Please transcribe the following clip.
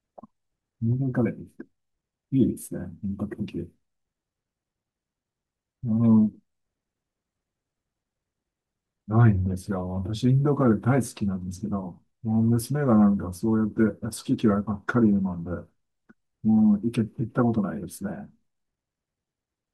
インドカレー、いいですね、本格的。うん、ないんですよ。私、インドカレー大好きなんですけど、もう娘がなんかそうやって好き嫌いばっかりなうんで、もう行け、行ったことないですね。